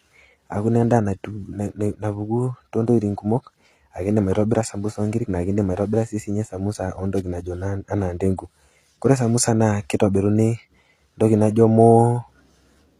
aaku naa endaa napuku toontokitin kumok aaku indim aitobira samosa o nkiri nake indim aitobira sii samosa entoki naji ndengu ore samosa naa keitobiruni entoki najo